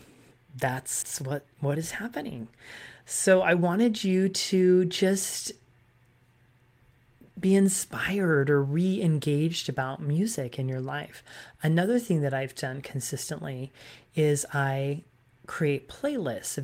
that's that's what what is happening. So I wanted you to just be inspired or re engaged about music in your life. Another thing that I've done consistently is I create playlists of